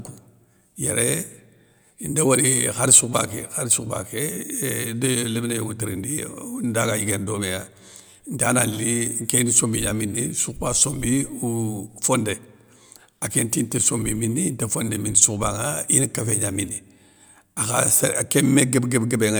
yéré nda wori khar sokhoba ké khar sohoba ké euuhh nde léminé yogo tirindi euuh nda ga yiguéné doméya, nta na li nkéni sombi gna mini soukhba sombi, ou fondé ankén nti nta sombi mini, inta fondé mini sokhobanŋa ina kéfé gna mini, akha sa kémé guéb guéb guébé nŋa